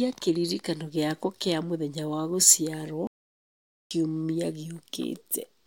kĩririkano gĩakwa kĩa mũthenya wa gũciarwo kiumia gĩũkĩte